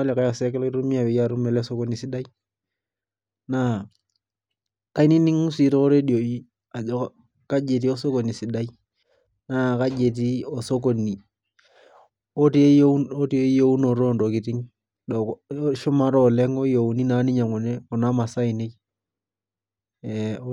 olikai osek laitumia peyie atum ele sokoni sidai naa kaininingu sii too redioi ajo kajii etii osokoni sidai naa kaji etii osokoni lotii eyionoto oo ntokitin shumata oleng oyiouni naa neinyanguni kuna masaa ainei